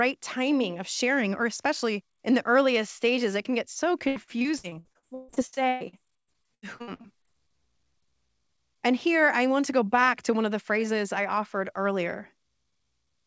right timing of sharing, or especially in the earliest stages, it can get so confusing what to say to whom. And here I want to go back to one of the phrases I offered earlier